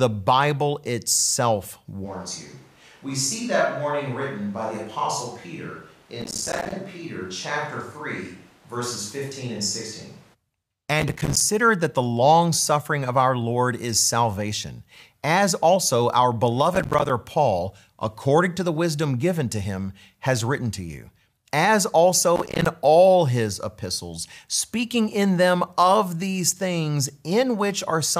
the Bible itself warns you. We see that warning written by the apostle Peter in 2 Peter chapter 3 verses 15 and 16. And consider that the long suffering of our Lord is salvation, as also our beloved brother Paul, according to the wisdom given to him, has written to you, as also in all his epistles, speaking in them of these things, in which are some